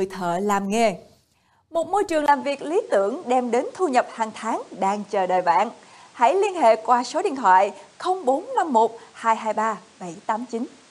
thợ làm nghề. Một môi trường làm việc lý tưởng đem đến thu nhập hàng tháng đang chờ đợi bạn. Hãy liên hệ qua số điện thoại 0451 223 789.